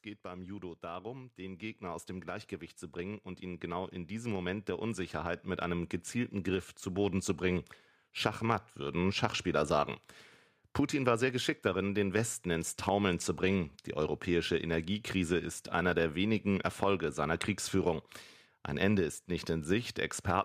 geht beim Judo darum, den Gegner aus dem Gleichgewicht zu bringen und ihn genau in diesem Moment der Unsicherheit mit einem gezielten Griff zu Boden zu bringen. Schachmatt würden Schachspieler sagen. Putin war sehr geschickt darin, den Westen ins Taumeln zu bringen. Die europäische Energiekrise ist einer der wenigen Erfolge seiner Kriegsführung. Ein Ende ist nicht in Sicht. Experten